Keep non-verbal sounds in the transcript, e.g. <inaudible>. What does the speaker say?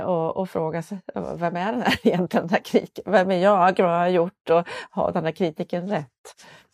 att, att, fråga sig, vem är den här <laughs> egentligen, den här kritiken? Vem är jag? Vad har jag gjort? Och har den här kritiken rätt?